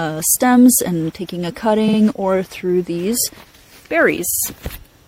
uh, stems and taking a cutting or through these berries.